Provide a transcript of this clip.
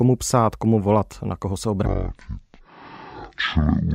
Komu psát, komu volat, na koho se obrátit? Čili